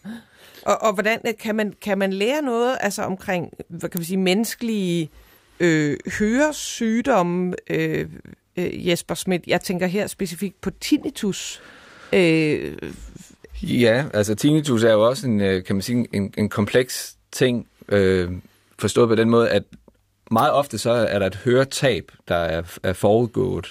Og, og hvordan øh, kan man, kan man lære noget altså omkring, hvad kan vi sige, menneskelige øh, høresygdomme, øh, øh, Jesper Schmidt? Jeg tænker her specifikt på tinnitus. Øh, ja, altså tinnitus er jo også en, øh, kan man sige, en, en kompleks ting, øh, forstået på den måde, at meget ofte så er der et høretab, der er, er foregået,